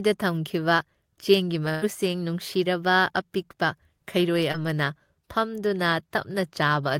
ꯊꯝꯈꯤꯕ ꯆꯦꯡꯒꯤ ꯃꯔꯨꯁꯤꯡ ꯅꯨꯡꯁꯤꯔꯕ ꯑꯄꯤꯛꯄ ꯈꯩꯔꯣꯏ ꯑꯃꯅ ꯐꯝꯗꯨꯅ ꯇꯞꯅ ꯆꯥꯕ